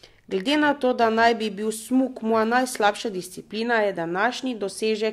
Glede na to, da naj bi bil smuk moja najslabša disciplina, je današnji dosežek